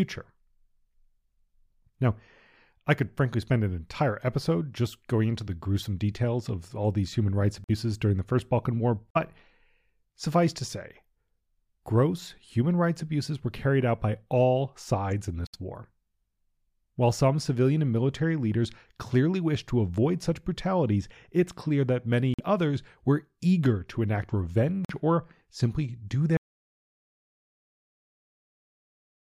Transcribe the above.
future. Now, I could frankly spend an entire episode just going into the gruesome details of all these human rights abuses during the First Balkan War, but suffice to say, gross human rights abuses were carried out by all sides in this war. While some civilian and military leaders clearly wished to avoid such brutalities, it's clear that many others were eager to enact revenge or simply do their